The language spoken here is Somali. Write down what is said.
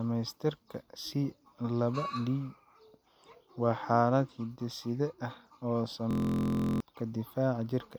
dhamaystirka (C laba D) waa xaalad hidde-side ah oo saamaysa habka difaaca jirka.